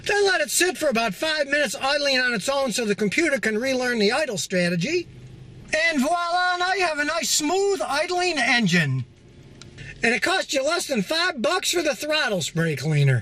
Then let it sit for about five minutes idling on its own so the computer can relearn the idle strategy. And voila, now you have a nice smooth idling engine. And it costs you less than five bucks for the throttle spray cleaner.